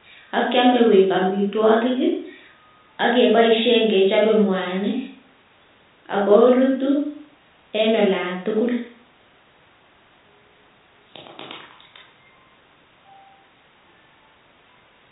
ak kiome koik amitwogik ak keboishen kechobe mwanik ak korutu en olantugul.